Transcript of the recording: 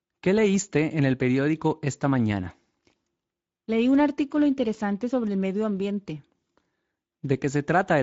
¿Qué leíste en el periódico esta mañana? Leí un artículo interesante sobre el medio ambiente. ¿De qué se trata el